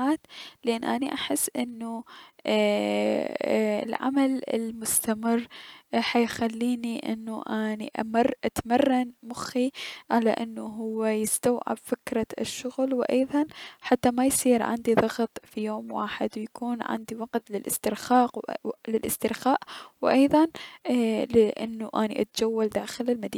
لأن اني احس انو اي- اي - العمل المستمر حيخليني انو اني امر اتمرن مخي و يستوعب فكرة الشغل و ايضا حتى حتى ميصير عندي ضغط بيوم واحد و يكون عندي وقت للأسترخاق-للأسترخاء و ايضا لأي اتجول داخل